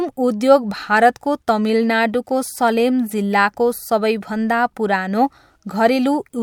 उद्योग भारतको तमिलनाडुको सलेम जिल्लाको सबैभन्दा पुरानो घरेलु